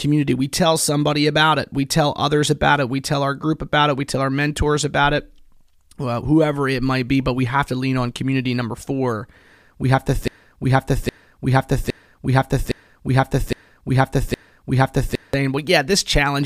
community. We tell somebody about it. We tell others about it. We tell our group about it. We tell our mentors about it. Well, whoever it might be, but we have to lean on community. Number four, we have to think saying, well, yeah, this challenge